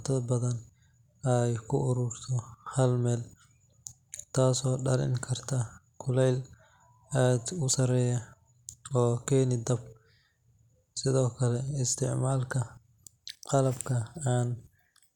badan ay ku ururto hal meel taasoo dhalin karta kulayl aad u sarreeya oo keena dab. Sidoo kale, isticmaalka qalabka aan